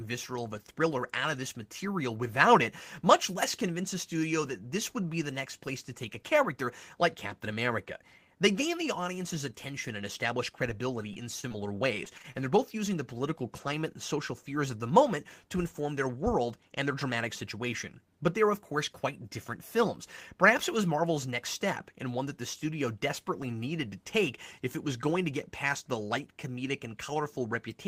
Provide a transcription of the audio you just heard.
visceral of a thriller out of this material without it, much less convince a studio that this would be the next place to take a character like Captain America. America. They gain the audience's attention and establish credibility in similar ways, and they're both using the political climate and social fears of the moment to inform their world and their dramatic situation. But they're, of course, quite different films. Perhaps it was Marvel's next step, and one that the studio desperately needed to take if it was going to get past the light, comedic, and colorful reputation